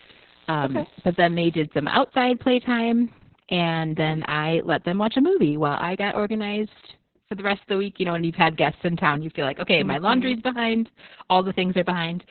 Um, okay. But then they did some outside playtime, and then I let them watch a movie while I got organized for the rest of the week. You know, and you've had guests in town, you feel like, okay, mm-hmm. my laundry's behind, all the things are behind.